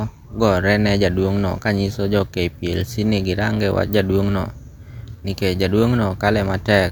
gore ne jaduong'no kanyiso jo KPLC ni girange' e wach jaduong'no nikech jaduongno kale matek